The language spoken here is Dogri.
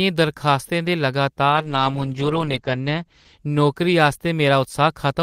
दरखास्तें दे लगातार नामंजूर होने कन्नै नौकरी आस्तै मेरा उत्साह्‌ खतम